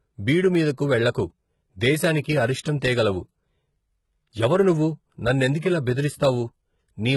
బీడుమీదకు వెళ్లకు, దేశానికి అరిష్ఠం తేగలవు, ఎవరు నువ్వు నన్నెందుకిలా బెదిరిస్తావు,